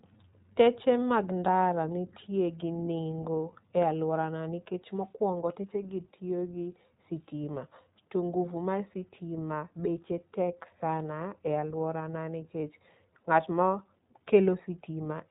Teche mag ndara nitie gi nengo e alworana nikech mokwongo techegi tiyo gi sitima. To nguvu mar sitima beche tek sana e alworana nikech ng'at makelo sitima